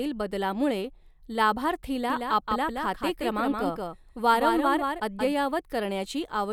बदलामुळे लाभार्थीला आपला खाते क्रमांक वारंवार अद्ययावत करण्याची